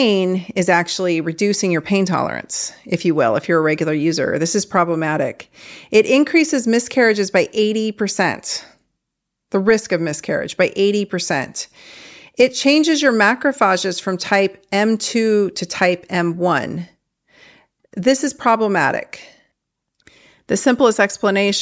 pain is actually reducing your pain tolerance, if you will, if you're a regular user. This is problematic. It increases miscarriages by 80%, the risk of miscarriage by 80%. It changes your macrophages from type M2 to type M1. This is problematic. The simplest explanation